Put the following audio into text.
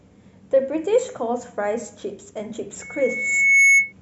the British calls fries chips and chips crisps